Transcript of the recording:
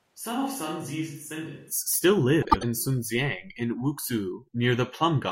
Some of Sunzi's descendants still live in Sunxiang in Wuxi near the Plum